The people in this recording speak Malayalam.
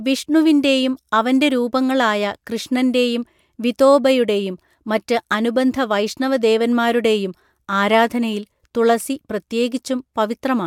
വിഷ്ണുവിന്റെയും അവന്റെ രൂപങ്ങളായ കൃഷ്ണന്റെയും വിതോബയുടെയും മറ്റ് അനുബന്ധ വൈഷ്ണവ ദേവന്മാരുടെയും ആരാധനയിൽ തുളസി പ്രത്യേകിച്ചും പവിത്രമാണ്.